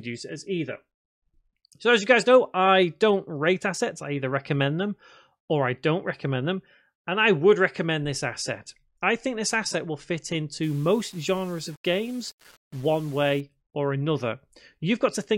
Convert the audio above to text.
use it as either. So as you guys know, I don't rate assets. I either recommend them or I don't recommend them. And I would recommend this asset. I think this asset will fit into most genres of games one way or another. You've got to think